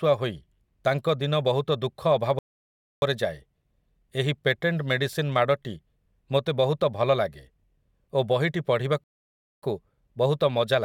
ହୋଇ ତାଙ୍କ ଦିନ ବହୁତ ଦୁଃଖ ଅଭାବରେ ଯାଏ । ଏହି ପେଟେଣ୍ଟ ମେଡ଼ିସିନ୍ ମାଡ଼ଟି ମୋତେ ବହୁତ ଭଲ ଲାଗେ ଓ ବହିଟି ପଢ଼ିବାକୁ ବହୁତ ମଜା